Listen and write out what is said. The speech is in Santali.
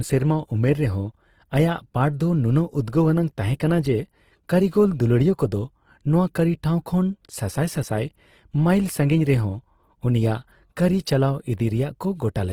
ᱥᱮᱨᱢᱟ ᱩᱢᱮᱨ ᱨᱮᱦᱚᱸ ᱟᱭᱟᱜ ᱯᱟᱴᱷ ᱫᱚ ᱱᱩᱱᱟᱹᱜ ᱩᱫᱽᱜᱟᱹᱣ ᱟᱱᱟᱜ ᱛᱟᱸᱦᱮ ᱠᱟᱱᱟ ᱡᱮ, ᱠᱟᱹᱨᱤᱜᱚᱞ ᱫᱩᱞᱟᱹᱲᱤᱭᱟᱹ ᱠᱚᱫᱚ ᱱᱚᱣᱟ ᱠᱟᱹᱨᱤ ᱴᱷᱟᱣ ᱠᱷᱚᱱ ᱥᱟᱥᱟᱭ ᱥᱟᱥᱟᱭ ᱢᱟᱭᱤᱞ ᱥᱟᱸᱜᱤᱧ ᱨᱮᱦᱚᱸ ᱩᱱᱤᱭᱟᱜ ᱠᱟᱹᱨᱤ ᱪᱟᱞᱟᱣ ᱤᱫᱤᱭ ᱨᱮᱭᱟᱜ ᱠᱚ ᱜᱚᱴᱟ